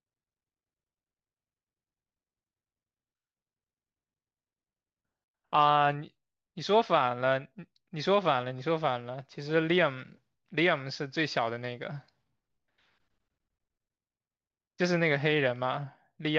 啊，你你说反了，你你说反了，你说反了。其实 Liam Liam 是最小的那个，就是那个黑人嘛，利